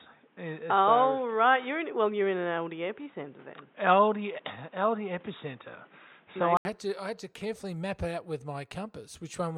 Eh, oh right, you're in well, you're in an Aldi epicenter then. Aldi, Aldi epicenter. So Maybe. I had to I had to carefully map out with my compass which one